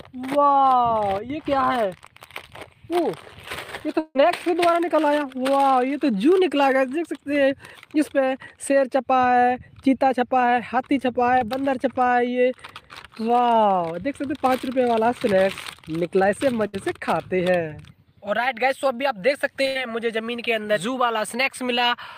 वाह ये क्या है वो ये तो स्नैक्स भी द्वारा निकल आया वाह ये तो जू निकला गया देख सकते हैं जिस पे शेर छपा है चीता छपा है हाथी छपा है बंदर छपा है ये वाह देख सकते पाँच रुपये वाला स्नैक्स निकला से मज़े से खाते हैं और राइट गैस सो अभी आप देख सकते हैं मुझे ज़मीन के अंदर जू वाला स्नैक्स मिला